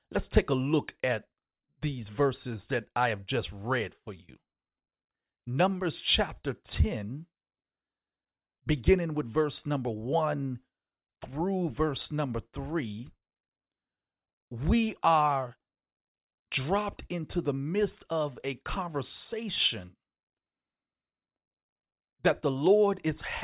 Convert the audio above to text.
Let's take a look at these verses that I have just read for you. Numbers chapter 10, beginning with verse number 1 through verse number 3, we are dropped into the midst of a conversation that the Lord is